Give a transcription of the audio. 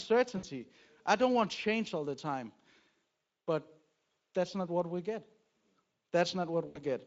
certainty. I don't want change all the time. But that's not what we get. That's not what get.